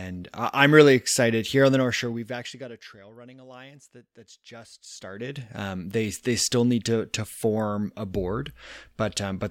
And I'm really excited here on the North Shore. We've actually got a trail running alliance that that's just started. Um, they they still need to to form a board, but um, but